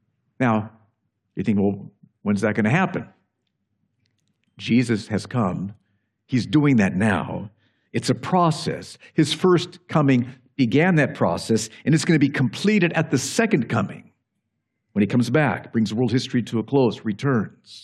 Now, you think, well, when's that going to happen? Jesus has come. He's doing that now. It's a process. His first coming began that process, and it's going to be completed at the second coming when he comes back, brings world history to a close, returns.